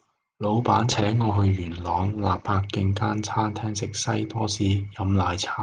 老闆請我去元朗納柏徑間餐廳食西多士飲奶茶